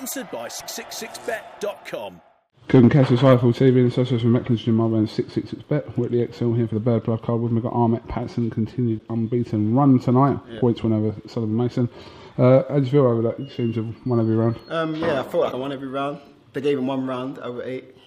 sponsored by 666bet.com. Kugan Cassius iFL TV and association from Mecklenburg Mother and 666bet. Whitley XL here for the Bird Blood card. With me got Ahmet Patterson continued unbeaten run tonight. Yeah. Points win over Sullivan Mason. Uh, how do you feel over that? It seems to have won every round. Um, yeah, I felt like I won every round. They gave him one round over eight,